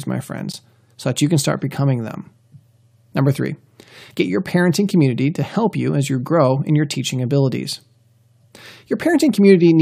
my friends, so that you can start becoming them. Number three, get your parenting community to help you as you grow in your teaching abilities. Your parenting community